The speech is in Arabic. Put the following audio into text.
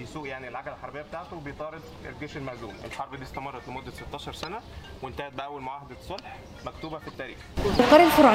بيسوق يعني العجله الحربيه بتاعته وبيطارد الجيش المهزوم الحرب دي استمرت لمده 16 سنه وانتهت باول معاهده صلح مكتوبه في التاريخ القريه الفرعونيه